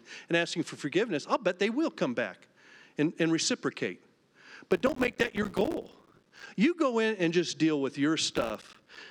and asking for forgiveness, I'll bet they will come back and, and reciprocate. But don't make that your goal. You go in and just deal with your stuff.